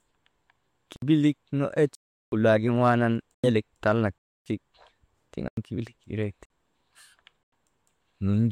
kibilik nu enjii kullagin waanan n̰ilii talnak kibilik tiŋ kibilik irnu ti,